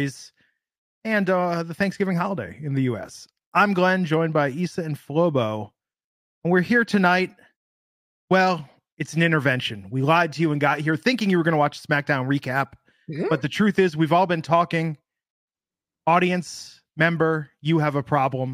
and uh, the Thanksgiving holiday in the US. I'm Glenn, joined by Isa and Flobo. And we're here tonight. Well, it's an intervention. We lied to you and got here thinking you were going to watch SmackDown recap. Mm-hmm. But the truth is, we've all been talking. Audience member, you have a problem,